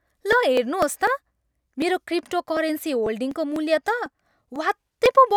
ल हेर्नुहोस् त! मेरो क्रिप्टोकरेन्सी होल्डिङको मूल्य त ह्वात्तै पो